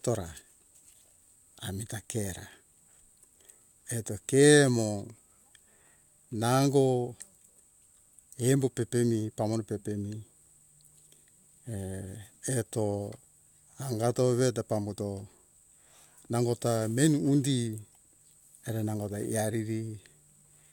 mehetora amita kera eto ke amo nango embo pepemi pamone pepemi e eto hangato veto pambuto nango ta meni undi ere nango da ia riri